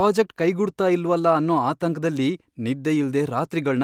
project ಕೈಗೂಡ್ತಾ ಇಲ್ವಲ ಅನ್ನೋ ಆತಂಕ್ದಲ್ಲಿ ನಿದ್ದೆಯಿಲ್ದೇ ರಾತ್ರಿಗಳ್ನ